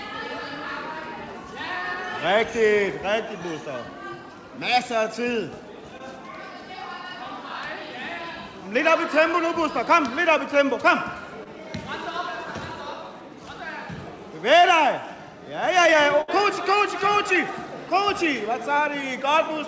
Rigtigt, rigtigt, Buster. Masser af tid. Lidt op i tempo nu, Buster. Kom, lidt op i tempo. Kom. Bevæg dig. Ja, ja, ja. Oh, coach, coach, coach. Coach, hvad tager de? Godt,